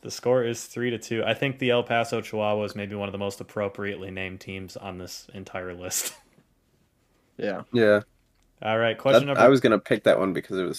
The score is three to two. I think the El Paso Chihuahuas maybe one of the most appropriately named teams on this entire list. Yeah. Yeah. All right. Question that, number. I was gonna pick that one because it was